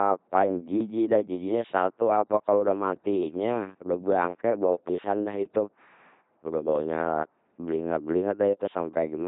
paling jijik dah jijiknya satu apa kalau udah mati nya udah bangke bau pisan dah itu udah baunya belingar belinger dah itu sampai